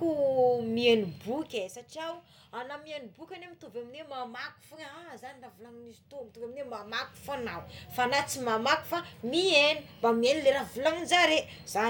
aleoko mihaino boky é satria agnao mihaino boky agnie mitovy amin'ny hoe mamaky fogne é a zagny raha volanin'izy tô mitovy amy hoe mamaky fogna à fa agnao tsy mamaky fa mihaigno mba mihaino le raha volaninjareo zagny